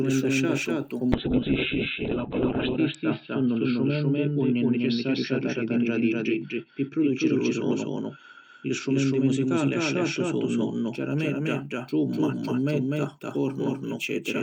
Li strumenti a ciatu, comu si capisci di la palora stissa, sunnu li strumenti unni è necessariu ciatari dintra d’iddi pi produciri lu sonu. Li strumenti musicali a ciatu sunnu: Ciaramedda, Trumma, Trummetta, Cornu, eccetera.